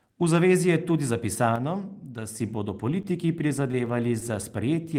V zavezi je tudi zapisano, da si bodo politiki prizadevali za sprejetje